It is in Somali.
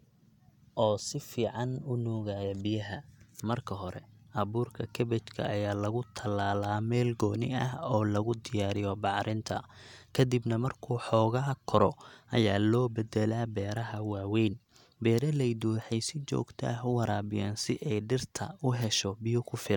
oo si fiican u nuugaya biyaha. Marka hore, abuurka kabaajka ayaa lagu tallaalaa meel gooni ah oo lagu diyaariyo bacrinta, kadibna markuu xoogaa koro ayaa loo beddelaa beeraha waaweyn. Beeraleydu waxay si joogta ah u waraabiyaan si ay dhirta u hesho biyo ku